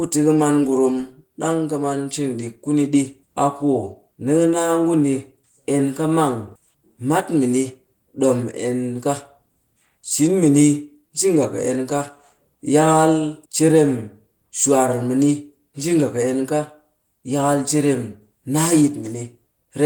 ti ka man ngurum ɗang ka man cin ɗik ku ni ɗi, a ku ni ka naa nguni, en ka mang. Mat mini, ɗom en ka. Cin mini, nji nga kɨ en ka. Yakal cirem shwar mini, nji nga kɨ en ka. Yakal cirem naa yit mini,